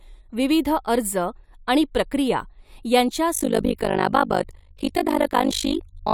विविध अर्ज आणि प्रक्रिया यांच्या सुलभीकरणाबाबत हितधारकांशी